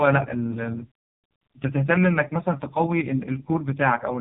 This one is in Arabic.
لا ال... ال- انت تهتم انك مثلا تقوي ال... الكور بتاعك او